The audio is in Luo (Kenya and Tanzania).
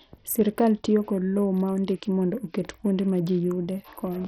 Sirkal tiyo kod lowo ma ondiki mondo oket kuonde ma ji yude kony.